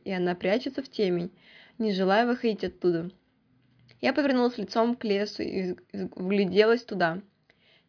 и она прячется в темень, не желая выходить оттуда. Я повернулась лицом к лесу и вгляделась туда.